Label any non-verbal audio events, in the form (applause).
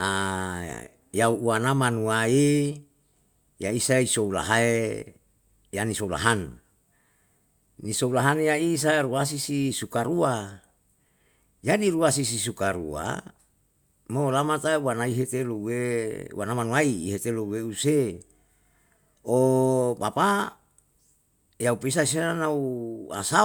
(hesitation) yau wana manuwai yaisa soulahae yani soulahan, nisaolahan yaisa ruasi si suka rua, jadi ruasi si suka rua, mo olama tae wanai heteluwe, wanaman waiihete louwe huse, opapa, yau pisah sinanau asawa